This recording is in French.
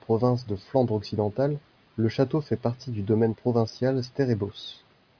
Province de Flandre-Occidentale le château fait partie du domaine provincial 'Sterrebos'.